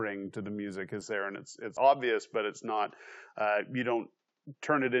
bring to the music is there, and it's it's obvious, but it's not. Uh, you don't turn it